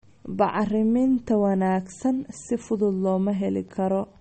Bacriminta wanaagsan si fudud looma heli karo.